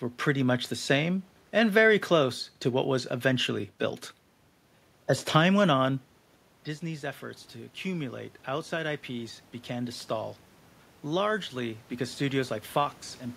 were pretty much the same and very close to what was eventually built. As time went on, Disney's efforts to accumulate outside IPs began to stall, largely because studios like Fox and